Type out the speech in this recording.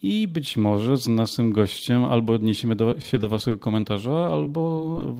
i być może z naszym gościem albo odniesiemy do, się do waszego komentarza, albo